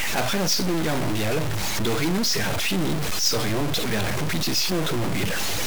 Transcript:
Après la seconde guerre mondiale, Dorino Serafini s'oriente vers la compétition automobile.